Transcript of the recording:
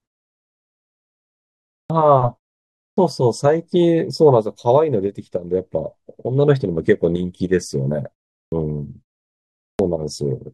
ああ、そうそう、最近、そうなんですよ。可愛いの出てきたんで、やっぱ、女の人にも結構人気ですよね。うん。そうなんですよ。